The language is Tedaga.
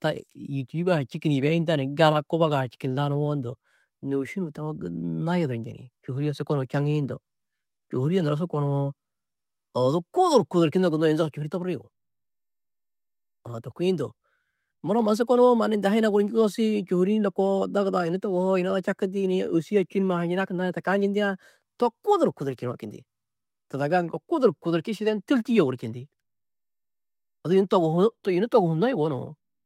taa yûtuyub-ã čîki ni yibeyinda ni gala kubogaa čîki ni lanũwo ndo nôuši nuũ tawo gunna yuduru njeni. Čôhuri a su kônnuũ čaŋiĩ ndo, čôhuri a nuro su konũwo odu kudur kudurčinno gunnoó yunu zaga čôhuri toburrîe yugó. to kuĩ ndo muro mannu su konũwo mannu unda ha yina guru njugudosi, čôhuri-ĩ lôko dogud-ã yunu tuguhoo yina ada čakindi ni ôbusu a či numa yinak na ta kaa njindiã to kudur kudurčunoo čindi. Tudaga ŋgo kudur kudurči šidenu tôlti yogur čindi. Odu yunu toguhu yunu toguhunnó yugó nuũ